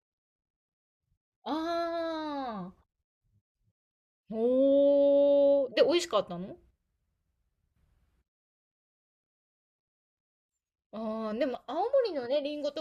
あー。おー。で、美味しかったのああ、でも青森のね、リンゴと